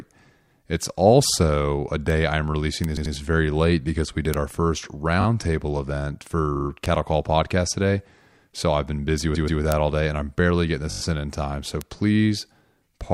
It's also a day I'm releasing this very late because we did our first roundtable event for Catacall Podcast today. So I've been busy with that all day and I'm barely getting this in in time. So please